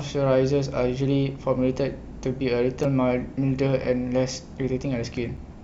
moisturisers are usually formulated to be A little milder and less irritating A skin